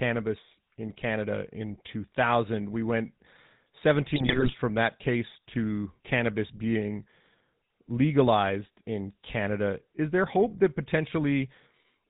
cannabis in Canada in 2000. We went 17 years from that case to cannabis being legalized in Canada. Is there hope that potentially